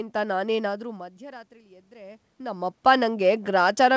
ನಾನೇನಾದ್ರೂ ಮಧ್ಯರಾತ್ರಿಲ್ ಎದ್ರೆ‌ ನಮ್ಮಪ್ಪ ನಂಗೆ ಗ್ರಾಚಾರ